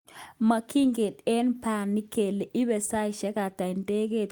Mokigen eng bani kele ibe saishek ata idegeit